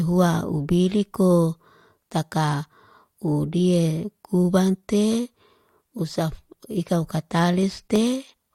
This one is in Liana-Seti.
hua ubili'ko taka udie kubakte usaf ika kataleste